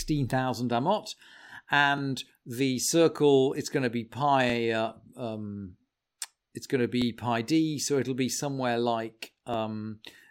16000 amot and the circle it's going to be pi uh, um, it's going to be pi d so it'll be somewhere like um